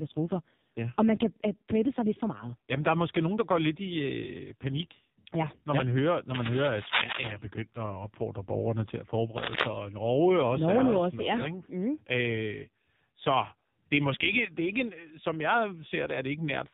katastrofer, ja. og man kan øh, preppe sig lidt for meget. Jamen, der er måske nogen, der går lidt i øh, panik Ja. Når, man ja. hører, når man hører, at Sverige er begyndt at opfordre borgerne til at forberede sig, og Norge også Norge er. Norge også, noget, ja. Ikke? Mm. Øh, så det er måske ikke, det er ikke en, som jeg ser det, er det ikke nært